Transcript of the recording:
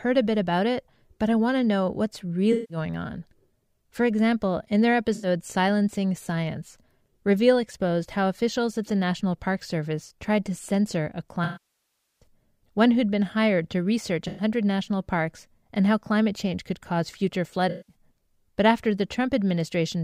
heard a bit about it, but I want to know what's really going on. For example, in their episode Silencing Science, Reveal exposed how officials at the National Park Service tried to censor a climate one who'd been hired to research 100 national parks and how climate change could cause future flooding. But after the Trump administration